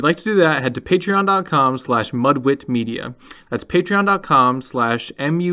like to do that, head to patreon.com slash mudwitmedia. That's patreon.com slash